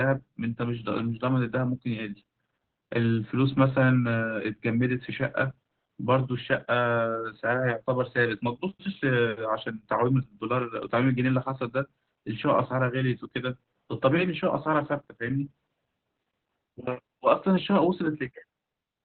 ذهب انت مش ضا- مش ضامن الذهب ممكن يقل الفلوس مثلا آه اتجمدت في شقة برضو الشقة سعرها يعتبر ثابت ما تبصش ل- عشان تعويم الدولار تعويم الجنيه اللي حصل ده الشقة اسعارها غليت وكده الطبيعي ان الشقة اسعارها ثابتة فاهمني و- واصلا الشقة وصلت